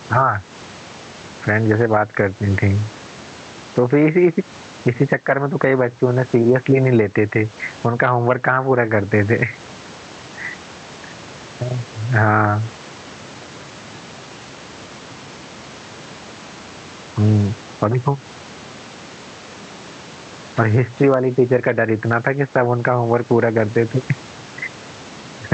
हाँ फ्रेंड जैसे बात करती थी तो फिर इसी इसी इसी चक्कर में तो कई बच्चे उन्हें सीरियसली नहीं लेते थे उनका होमवर्क कहाँ पूरा करते थे हाँ हम्म और देखो और हिस्ट्री वाली टीचर का डर इतना था कि सब उनका होमवर्क पूरा करते थे